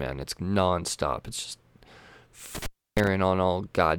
man. It's nonstop. It's just firing on all